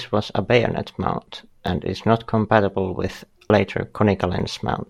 was a bayonet mount, and is not compatible with later Konica lens mounts.